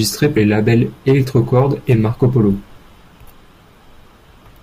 enregistré les labels Electrocord et Marco Polo.